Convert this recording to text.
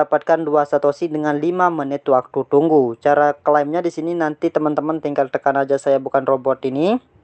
mendapatkan 2 satoshi dengan 5 menit waktu tunggu. Cara klaimnya di sini nanti teman-teman tinggal tekan aja saya bukan robot ini.